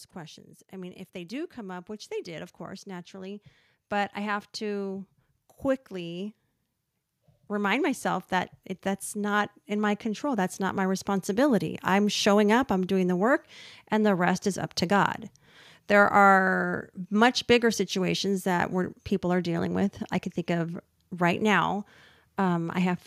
questions? I mean, if they do come up, which they did, of course, naturally, but I have to quickly remind myself that it, that's not in my control. That's not my responsibility. I'm showing up, I'm doing the work, and the rest is up to God. There are much bigger situations that we people are dealing with. I can think of right now. Um, I have